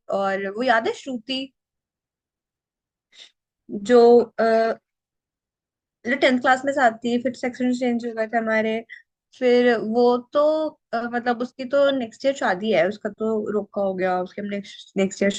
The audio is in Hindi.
और वो याद है श्रुति जो टेंथ क्लास में साथ थी फिर सेक्शन चेंज हो गए थे हमारे फिर वो तो अ, मतलब उसकी तो नेक्स्ट ईयर शादी है उसका तो रोका हो गया उसके नेक्स्ट नेक्स्ट ईयर